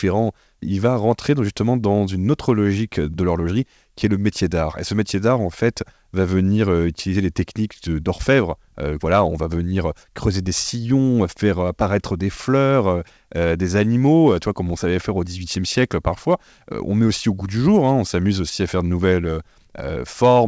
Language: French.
différents. Il va rentrer justement dans une autre logique de l'horlogerie, qui est le métier d'art. Et ce métier d'art, en fait, va venir euh, utiliser les techniques d'orfèvre. Euh, voilà, on va venir creuser des sillons, faire apparaître des fleurs, des animaux, Toi, comme on savait faire au XVIIIe siècle parfois. on met aussi au goût du jour, hein. on s'amuse aussi à faire de nouvelles euh, forme